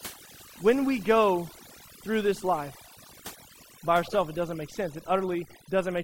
When we go through this life by ourselves, it doesn't make sense. It utterly doesn't make